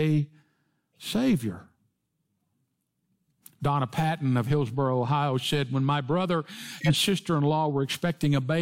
a Savior. Donna Patton of Hillsboro, Ohio said, When my brother and sister in law were expecting a baby,